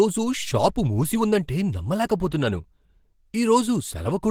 ఈరోజు షాప్ మూసి ఉందంటే నమ్మలేకపోతున్నాను! ఈరోజు సెలవు